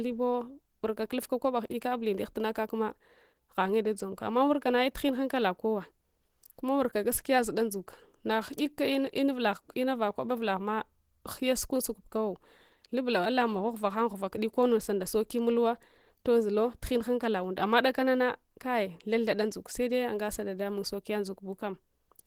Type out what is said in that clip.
ibawo warka kulufka kwaba ghuyeka abule daguduna kakma ghanye dadzomka ai’ tughing hankala kowa kuma wurka gaskiya zuda ndzuka naghudyeka ina uvulah inava kwaba uvulaghma ghuyya sukunsukawo lubla alamow ghaghuva ghan ghuvakudi komu sandasoki mulwah todzulo tughin haankala und amma dakanana kai thad thada ndzuk sede ungesa dadamun saukiya ndzuk bukam